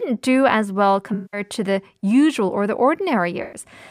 didn't do as well compared to the usual or the ordinary years.